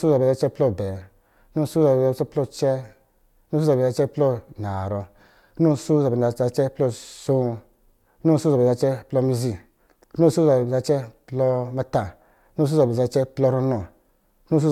ɔsɔ̄ zabɛ zacɛ plɔ abɛɛ, runo asoo ɔsɔ̄ zabɛ zacɛ plɔ acɛɛ, runo asoo ɔsɔ̄ zabɛ zacɛ plɔ anarɔ, runo asoo ɔsɔ̄ zabɛ zacɛ plɔ asoo, runo asoo ɔsɔ̄ zabɛ zacɛ plɔ mizi, runo asoo ɔsɔ̄ zabɛ zacɛ plɔ muta, runo asoo ɔsɔ̄ zabɛ zacɛ plɔ ranɔ, runo asoo ɔsɔ̄